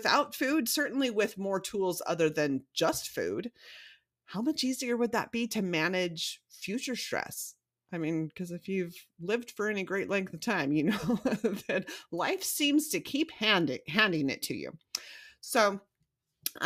without food, certainly with more tools other than just food. How much easier would that be to manage future stress. I mean, because if you've lived for any great length of time, you know that life seems to keep handing handing it to you. So,